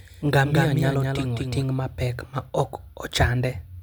Ngamia nyalo ting'o ting' mapek maok ochande.